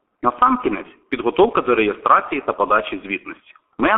Насамкінець підготовка до реєстрації та подачі звітності. Ми